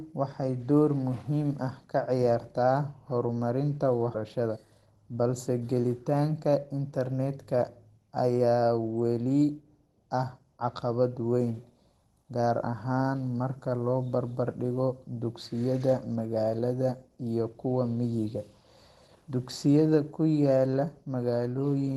waxee dor muhiim ah ka ciyarta hormarinta wax barashaada, balse galitanka Internet ka aya wali ah caqabaad weyn gar ahan marka lo bar bar digo dugsiyaada magalaada iyo kuwa miga, sugisyaada kuyala magaloyin